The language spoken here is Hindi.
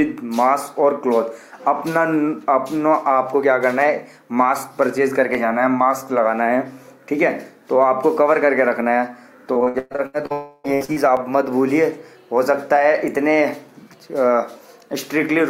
विद मास्क और क्लॉथ अपना अपना आपको क्या करना है मास्क परचेज करके जाना है मास्क लगाना है ठीक है तो आपको कवर करके रखना है तो याद रखना है ये चीज़ आप मत भूलिए हो सकता है इतने आ, स्ट्रिक्टली